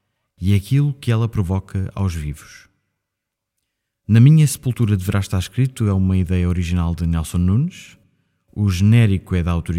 e aquilo que ela provoca aos vivos. Na minha sepultura deverá estar escrito é uma ideia original de Nelson Nunes. O genérico é da autoria